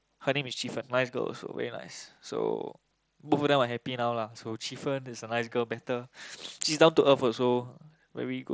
her name is Qi Fen nice girl also very nice so both of them are happy now lah so Qi Fen is a nice girl also better she's down to earth also very